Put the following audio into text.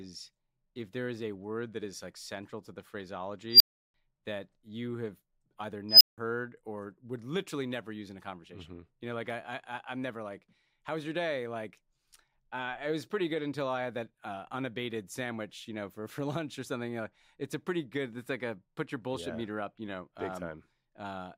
is if there is a word that is like central to the phraseology that you have either heard or would literally never use in a conversation, mm-hmm. you know, like I, I, I'm never like, how was your day? Like, uh, it was pretty good until I had that uh, unabated sandwich, you know, for, for lunch or something. it's a pretty good. It's like a put your bullshit yeah. meter up, you know, big um, time. Uh,